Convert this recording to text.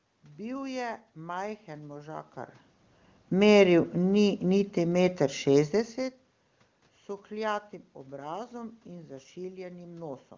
Bil je majhen možakar, meril ni niti meter šestdeset, s suhljatim obrazom in zašiljenim nosom.